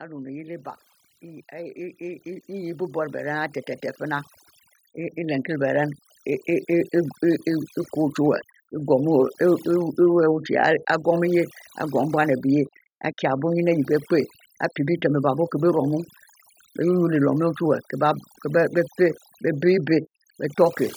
luninu yeh lehbiele hieh ari bie biuro leh beren teh-tehie fie na ileh kie leh beren a' a' a' ari biurro leh beren teh-teh fie ma elnkie bie ren a' a; a; ko ochuwue igoum-ari ure wu chie i'goum hieh ari goum biunn ibie yeh ari kie abiuo nyin iyeh bie epie ari pie bietem ihieh biebibub kie berum bie wurro leh lume ochuwue kie ihieh bieh-bich, bie tohokie